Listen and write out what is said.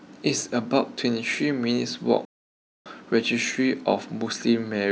it's about twenty three minutes' walk Registry of Muslim